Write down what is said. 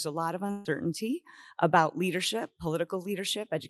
a lot of uncertainty about leadership, political leadership,